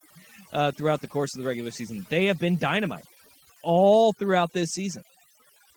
uh, throughout the course of the regular season. They have been dynamite all throughout this season.